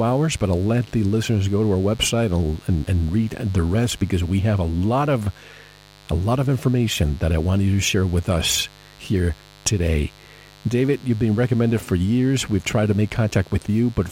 hours, but I'll let the listeners go to our website and, and, and read the rest because we have a lot of a lot of information that I want you to share with us here today. David, you've been recommended for years. We've tried to make contact with you, but